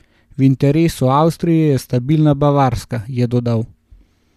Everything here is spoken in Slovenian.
V interesu Avstrije je stabilna Bavarska, je dodal.